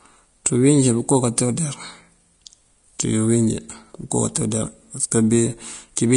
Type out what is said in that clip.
Ţí uwínjí bëko kate udeyar, ţí uwínjí bëko kate udeer pasëk ací bí